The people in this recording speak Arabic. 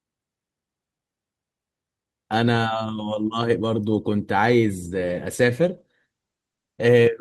أنا والله برضو كنت عايز آه، أسافر آه،